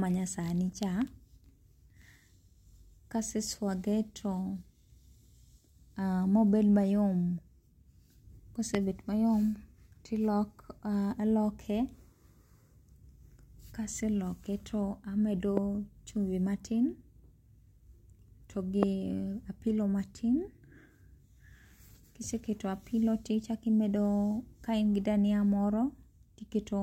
manyasani cha, kaseswage mobed mayom, kosebet mayom taloke kaseloke to amedo chumvi matin to gi apilo matin, kiseketo apilo tichaki imedo ka in gi dania moro tiketo